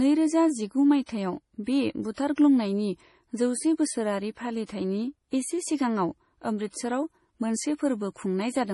नैरोजा जिगु मायथाइआव बे बुथारग्लुंनायनि जौसे बोसोरारि फालिथायनि एसे सिगाङाव अमृतसराव मोनसे फोर्बो खुंनाय जादोंमोन।